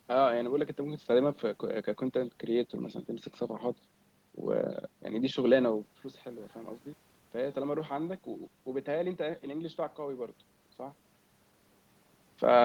اه يعني بقول لك انت ممكن تستخدمها في ككونتنت كريتور مثلا تمسك صفحات ويعني دي شغلانه وفلوس حلوه فاهم قصدي فهي طالما الروح عندك و... وبيتهيألي انت الانجليش بتاعك قوي برضه صح